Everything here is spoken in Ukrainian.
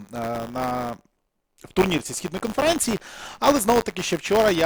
е, на. В турнірці східної конференції, але знову таки ще вчора